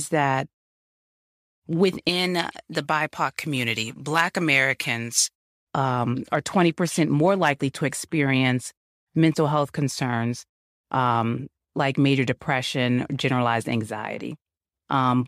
that within the BIPOC community, Black Americans um, are 20% more likely to experience mental health concerns um, like major depression, generalized anxiety, um,